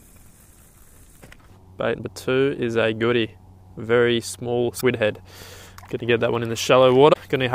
Bait number two is a goodie, very small squid head. Going to get that one in the shallow water. Going to